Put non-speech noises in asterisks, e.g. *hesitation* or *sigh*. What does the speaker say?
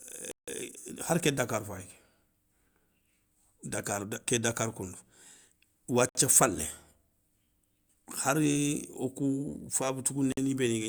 *hesitation* hara ké dakarou fayi ké, dakarou ké dakarou koundou, wathia falé hari wo kou faba tougounéni béni